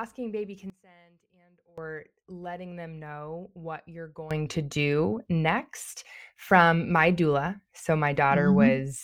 asking baby consent and or letting them know what you're going to do next from my doula. So my daughter mm-hmm. was